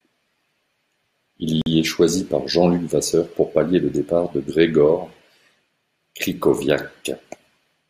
Il y est choisi par Jean-Luc Vasseur pour palier le départ de Grzegorz Krychowiak.